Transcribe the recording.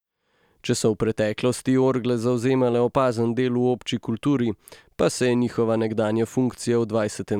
Če so v preteklosti orgle zavzemale opazen del v obči kulturi, pa se je njihova nekdanja funkcija v dvajsetem